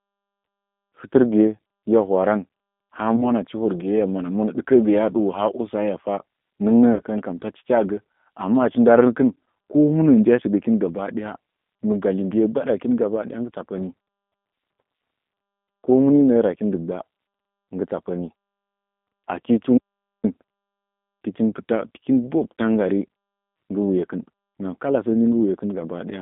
a kɨɓwadi hiya hwaradɨ, ha mwachi horgɨye hiya sɨkə’ətɨna dəwo, ha usa ya fa nɨnnɨngəkon kam ta tɨcha gə, ama achi nda rɨnkɨn ko mu nəə jaa shigəkin gabaɗaya nda mbu ye gbadakɨn gabada nggɨ tsapəni ko muninə rakin dɨgbaa nggɨ tsapə ni aki tsu nggɨ tɨkin pita tɨkin boə pita nggari nggɨ wuye kin kalasə nyi nggɨ wuyekin gabadaya